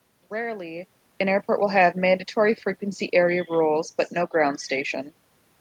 Rarely, an airport will have Mandatory Frequency Area rules, but no ground station.